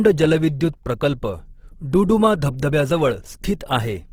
जलविद्युत प्रकल्प डुडुमा धबधब्याजवळ स्थित आहे.